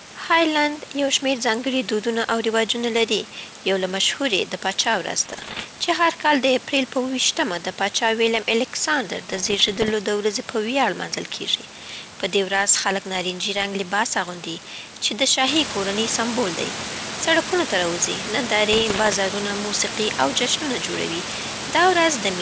هالند يا نیدرلند یو شمېر ځانګړي دودونه او رواجونه لري. یو له مشهورو یې د پاچا ورځ ده، چې هر کال د اپرېل په اوويشتمه د پاچا ویلم الېکساندر د زیږیدلو د ورځې په ویاړ لمانځل کېږي. په دې ورځ خلک نارنجي رنګ لباس اغوندي چې د شاهي کورنۍ سمبول دی، سړکونو ته راوځي، نندارې، بازارونه، موسیقي او جشنونه جوړوي. دا ورځ د